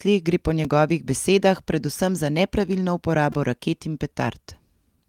gre po njegovih besedah predvsem za nepravilno uporabo raket in petard.